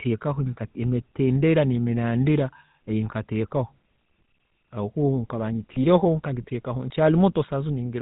hamiteendera nemirandira eyinkateekaho habwookuba obu nkaba ngitiireho, nkagiteekaho ndi nkyaari muto saaha zinu nindora